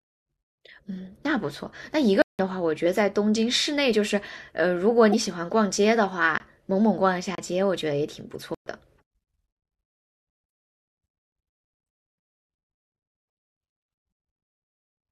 嗯，那不错。那一个的话，我觉得在东京市内，就是呃，如果你喜欢逛街的话，猛猛逛一下街，我觉得也挺不错的。